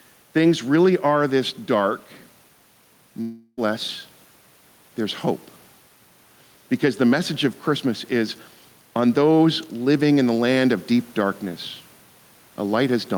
Things really are this dark. Nevertheless, there's hope. Because the message of Christmas is on those living in the land of deep darkness, a light has